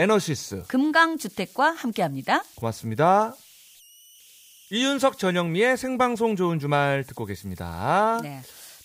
에너시스, 금강주택과 함께합니다. 고맙습니다. 이윤석 전영미의 생방송 좋은 주말 듣고 계십니다. 네.